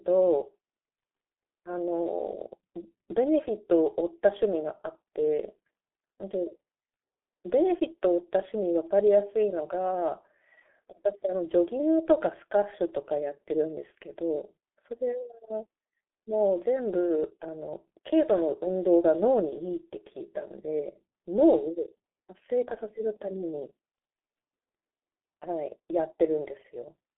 と、あの、ベネフィットを負った趣味があって、で、ベネフィットを負った趣味分かりやすいのが、私、あの、ジョギングとかスカッシュとかやってるんですけど、それはもう全部、あの、軽度の運動が脳にいいって聞いたんで、脳を活性化させるために、はい、やってるんですよ。